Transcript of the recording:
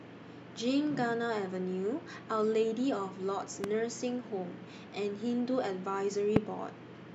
Gymkhana Avenue Our Lady of Lourdes Nursing Home and Hindu Advisory Board